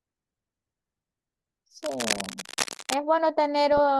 Sí. Es bueno tener uh,